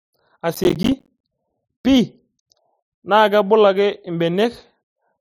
asieki pii naa kebul ake ibenek